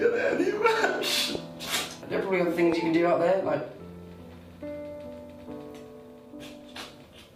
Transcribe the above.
get at you. there are probably other things you can do out there, like.